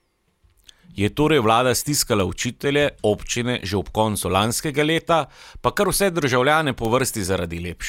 Je torej vlada stiskala učitelje, občine, že ob koncu lanskega leta pa kar vse državljane po vrsti zaradi